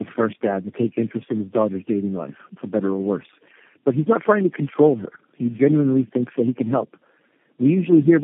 first dad to take interest in his daughter's dating life, for better or worse, but he's not trying to control her. He genuinely thinks that he can help. We usually hear